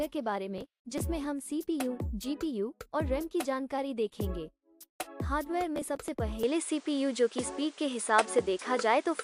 के बारे में जिसमें हम CPU, GPU और रैम की जानकारी देखेंगे हार्डवेयर में सबसे पहले सीपीयू जो कि स्पीड के हिसाब से देखा जाए तो